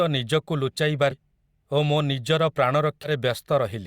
ତ ନିଜକୁ ଲୁଚାଇବାରେ, ଓ ମୋ ନିଜର ପ୍ରାଣରକ୍ଷା ବ୍ୟସ୍ତ ରହିଲି